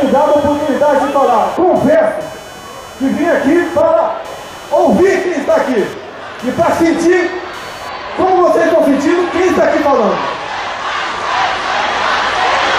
oportunidade de falar. Confesso que vim aqui para ouvir quem está aqui e para sentir como vocês estão sentindo quem está aqui falando.